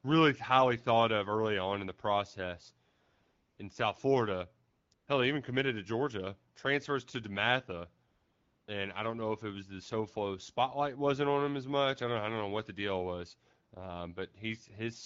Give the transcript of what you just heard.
really highly thought of early on in the process in South Florida. Hell, he even committed to Georgia, transfers to DeMatha, and I don't know if it was the SoFlo spotlight wasn't on him as much. I don't I don't know what the deal was, um, but he's his